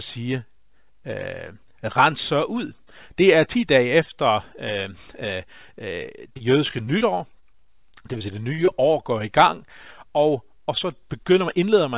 sige, øh, renser ud. Det er 10 dage efter øh, øh, øh, det jødiske nytår, det vil sige det nye år går i gang, og og så begynder man, indleder man